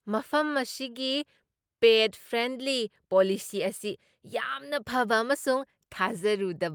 ꯃꯐꯝ ꯑꯁꯤꯒꯤ pet friendly policy ꯑꯁꯤ ꯌꯥꯝꯅ ꯐꯕ ꯑꯃꯁꯨꯡ ꯊꯥꯖꯔꯨꯗꯕ